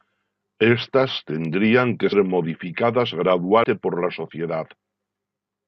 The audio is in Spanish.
Estas tendrían que ser modificadas gradualmente por la sociedad.